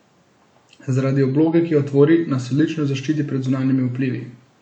Zaradi obloge, ki jo tvori, nas odlično zaščiti pred zunanjimi vplivi.